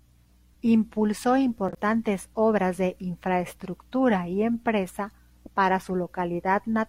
Impulsó importantes obras de infraestructura y empresa para su localidad